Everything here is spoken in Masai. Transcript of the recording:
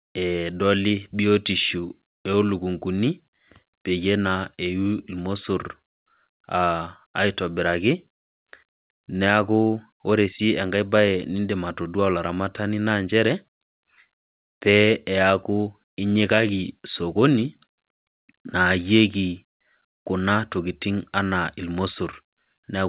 eedoli biotisho olukunguni peyie naa eiyu ilmossor aah aitobiraki, neaku ore sii enkai baye nindim atoduaa olaramatani naa nchere pee eaku inyikaki sokoni naayieki kuna tokitin anaa ilmossor. Neaku